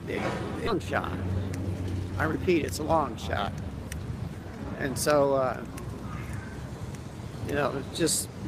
it's long shot. I repeat, it's a long shot. And so, uh, you know, just